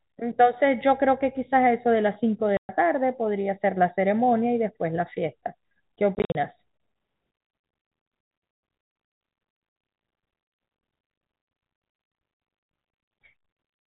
Entonces yo creo que quizás eso de las 5 de la tarde podría ser la ceremonia y después la fiesta. ¿Qué opinas?